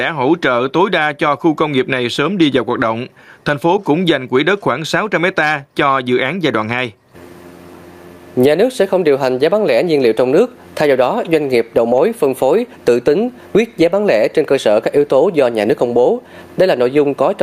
sẽ hỗ trợ tối đa cho khu công nghiệp này sớm đi vào hoạt động. Thành phố cũng dành quỹ đất khoảng 600 hecta cho dự án giai đoạn 2. Nhà nước sẽ không điều hành giá bán lẻ nhiên liệu trong nước, thay vào đó doanh nghiệp đầu mối phân phối tự tính quyết giá bán lẻ trên cơ sở các yếu tố do nhà nước công bố, đây là nội dung có trong